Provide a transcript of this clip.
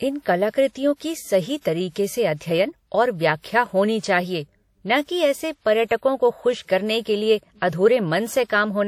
इन कलाकृतियों की सही तरीके से अध्ययन और व्याख्या होनी चाहिए, न कि ऐसे पर्यटकों को खुश करने के लिए अधूरे मन से काम होना